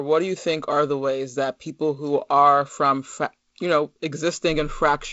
what do you think are the ways that people who are from, fra- you know, existing in fractured